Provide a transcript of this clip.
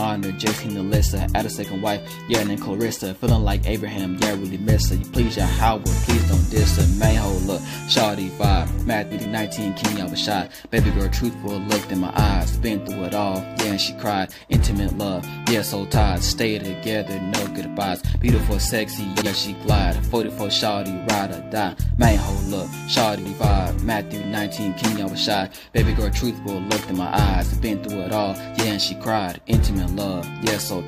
honor, Jason, Alyssa, add a second wife, yeah, and then Clarissa. Feeling like Abraham, yeah, really miss her. You please your Howard, please don't diss her, man hold up. Shawty vibe, Matthew 19, King, I was shot. Baby girl, truthful looked in my eyes. Been through it all, yeah, and she cried. Intimate love, yeah, so tied. Stay together, no goodbyes. Beautiful, sexy, yeah, she glide. 44 Shawty, ride or die. Man, hold up. Shawty vibe, Matthew 19, King, I was shot. Baby girl, truthful looked in my eyes. Been through it all, yeah, and she cried. Intimate love, yeah, so